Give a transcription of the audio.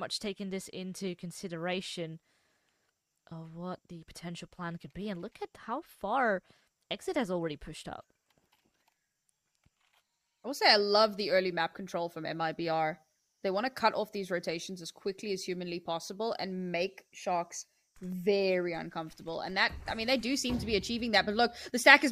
much taking this into consideration of what the potential plan could be. And look at how far Exit has already pushed up. I will say I love the early map control from MIBR. They want to cut off these rotations as quickly as humanly possible and make sharks very uncomfortable. And that, I mean, they do seem to be achieving that. But look, the stack is